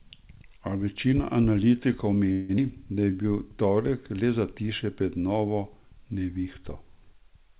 A večina analitikov meni, da je bil torek le zatišje pred novo nevihto.